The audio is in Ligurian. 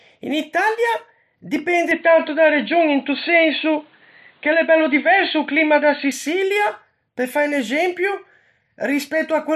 In Italia dipende tanto da-a region, into senso che l'é bello diverso o climma da Siçilia, pe fâ un exempio, rispetto à quello